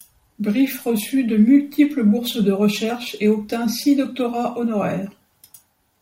Briefs reçut de multiples bourses de recherches et obtint six doctorats honoraires.